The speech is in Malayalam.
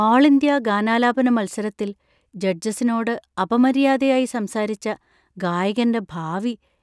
ആള്‍ ഇന്ത്യ ഗാനാലാപന മത്സരത്തില്‍ ജഡ്ജസിനോട് അപമര്യാദയായി സംസാരിച്ച ഗായകന്‍റെ ഭാവി